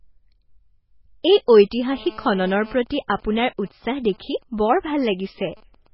এই ঐতিহাসিক খননৰ প্ৰতি আপোনাৰ উৎসাহ দেখি বৰ ভাল লাগিছে!